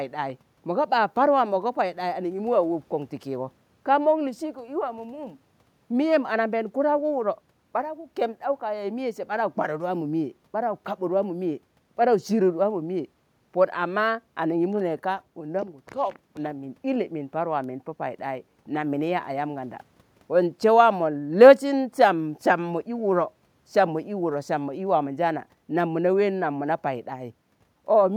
paiɗai mọ ga ɓa Par waam mọga Paiɗa, anaṇgimu waa wop kọṇ ti kiigọ ka mọk lii si'ko i waa mọ mum, miyem ananbẹẹn kụdaụgụ wụdọ, ɓadaụgụ kẹmɗaụ ka yai miye sẹ ɓadaụ kwadụn waa mọ miye ɓadau ka waa mọ miye, ɓadaụ sirud waa mọ miye, Pọn amma anaṇium nẹẹg kaa ọndamgu tọọm, nam min illẹ min Par waa min Pọ Paiɗai. nam mini ya ayam ganda Pọn sẹwaam mọn losin Sam- sam mo ̣i wụdọ sam mo i wụdọ sam mọ i waamọnjaana nam mọ na ween nam mọ na paiɗai ọ